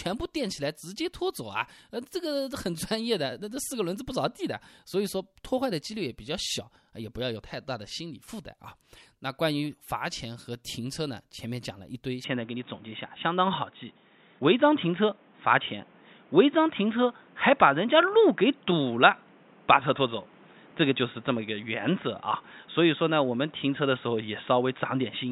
全部垫起来直接拖走啊。呃，这个很专业的，那这四个轮子不着地的，所以说拖坏的几率也比较小。也不要有太大的心理负担啊。那关于罚钱和停车呢？前面讲了一堆，现在给你总结一下，相当好记。违章停车罚钱，违章停车还把人家路给堵了，把车拖走，这个就是这么一个原则啊。所以说呢，我们停车的时候也稍微长点心